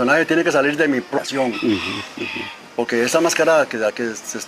personaje tiene que salir de mi propia imaginación. Porque esas máscaras que, que,